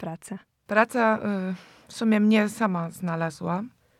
pracę? Praca y, w sumie mnie sama znalazła,